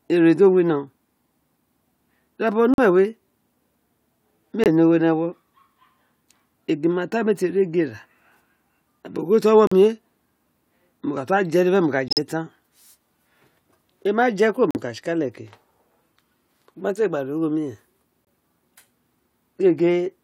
ere do wino ira bo̱bo̱ ni uwe we mi a ni ogho ni ewo egin ma tan mi èē rr egin ra ira bobo ogho tr o wi ewo mi we mo ka da tu je dede mo ka tan emi ma je kuro ka tsi kale ke gbi ma le ri ogho omiren ēē tsi gin